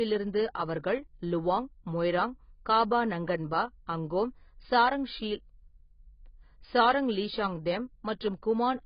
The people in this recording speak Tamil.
அவர்கள் லுவாங், மொய்ராங், காபா-நங்கன்பா, அங்கோம், சாரங்-லீஷாங்தெம் மற்றும் குமான்